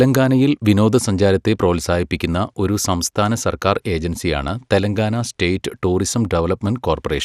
തെലങ്കാനയിൽ വിനോദസഞ്ചാരത്തെ പ്രോത്സാഹിപ്പിക്കുന്ന ഒരു സംസ്ഥാന സർക്കാർ ഏജൻസിയാണ് Telangana state tourism development corporation.